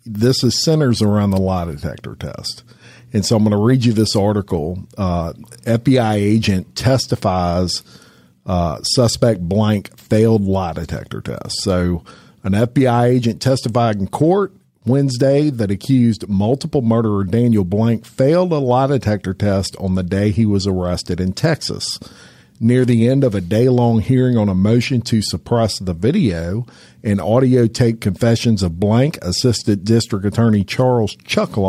this is centers around the lie detector test. And so I'm going to read you this article. Uh, FBI agent testifies uh, suspect blank failed lie detector test. So an FBI agent testified in court Wednesday that accused multiple murderer Daniel Blank failed a lie detector test on the day he was arrested in Texas. Near the end of a day long hearing on a motion to suppress the video and audio tape confessions of blank, Assistant District Attorney Charles Chuck